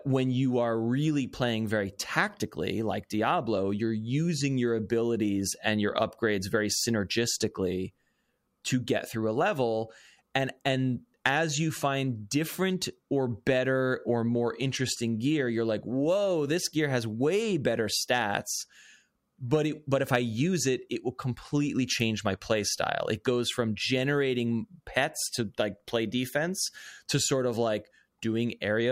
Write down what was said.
when you are really playing very tactically, like Diablo, you're using your abilities and your upgrades very synergistically to get through a level. And and as you find different or better or more interesting gear, you're like, whoa, this gear has way better stats. But it, but if I use it, it will completely change my play style. It goes from generating pets to like play defense to sort of like doing area